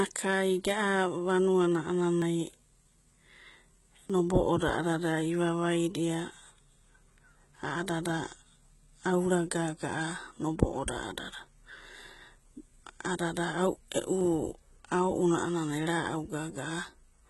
Aganaka iga a'a vanuanai a'ananai nobo'oda iva vaidia a'adada, aura gaga a'a nobo'oda a'adada, e'u aouna e'na'augaga